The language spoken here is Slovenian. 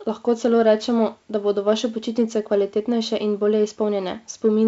Lahko celo rečemo, da bodo vaše počitnice kvalitetnejše in bolje izpolnjene, spomini